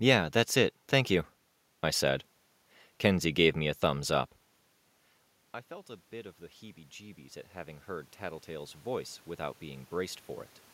Yeah, that's it. Thank you, I said. Kenzie gave me a thumbs up. I felt a bit of the heebie jeebies at having heard Tattletale's voice without being braced for it.